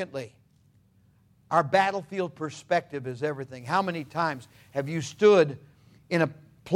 Secondly, our battlefield perspective is everything. How many times have you stood in a